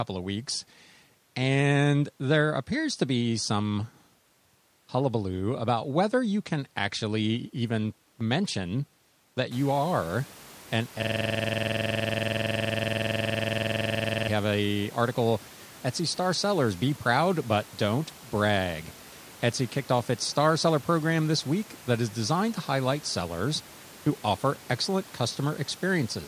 couple of weeks. And there appears to be some hullabaloo about whether you can actually even mention that you are an have a article, Etsy star sellers, be proud, but don't brag. Etsy kicked off its star seller program this week that is designed to highlight sellers who offer excellent customer experiences.